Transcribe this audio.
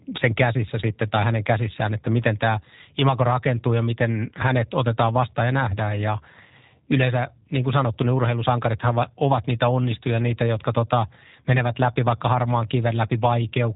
sen käsissä sitten tai hänen käsissään, että miten tämä imako rakentuu ja miten hänet otetaan vastaan ja nähdään ja – yleensä, niin kuin sanottu, niin urheilusankarithan ovat niitä onnistuja, niitä, jotka tota, menevät läpi vaikka harmaan kiven läpi vaikeuksien